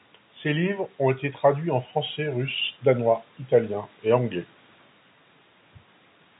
Ses livres ont été traduits en français, russe, danois, italien et anglais.